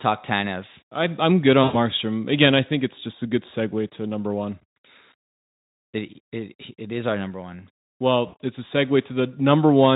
to talk Tanev? I, I'm good on Markstrom. Again, I think it's just a good segue to number one. It it it is our number one. Well, it's a segue to the number one